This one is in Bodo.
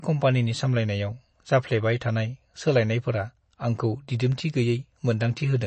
कम्पानिनि सामलायनायाव जाफ्लेबाय थानाय सोलायनायफोरा आंखौ दिदोमथि गैयै मोन्दांथि होदों।